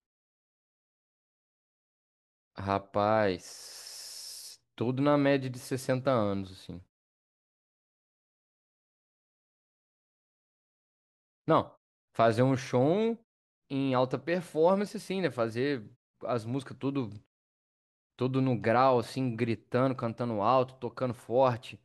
Rapaz, tudo na média de 60 anos, assim. Não, fazer um show em alta performance, sim, né? Fazer as músicas tudo, tudo no grau, assim, gritando, cantando alto, tocando forte.